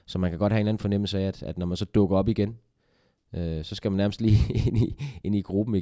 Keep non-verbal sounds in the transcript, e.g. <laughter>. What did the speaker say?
så man kan godt have en anden fornemmelse af, at, at når man så dukker op igen, øh, så skal man nærmest lige <laughs> ind i, ind i gruppen